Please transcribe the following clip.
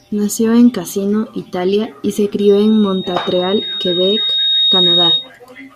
Nació en Cassino, Italia, y se crio en Montreal, Quebec, Canadá.